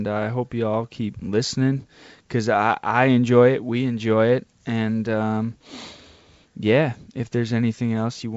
I hope you all keep listening because I I enjoy it, we enjoy it, and um, yeah, if there's anything else you